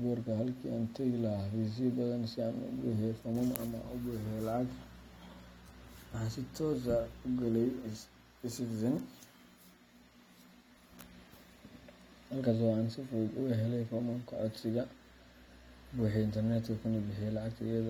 baasaboorka, halkii aan tagi lahaa xafiisyo badan si aan u buuxiyo foomam ama u bixiyo lacag, waxaan si toos ah ugu galay eCitizenka, halkaas oo aan si fudud uga helay foomamka codsiga, ku buuxiyay internetka, kuna bixiyay lacagta iyadoo